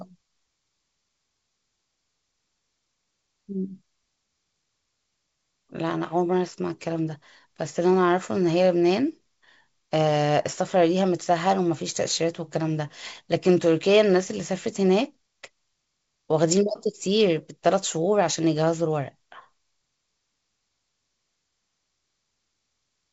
لا انا اول مره اسمع الكلام ده بس اللي انا اعرفه ان هي لبنان آه السفر ليها متسهل ومفيش تأشيرات والكلام ده لكن تركيا الناس اللي سافرت هناك واخدين وقت كتير بالثلاث شهور عشان يجهزوا الورق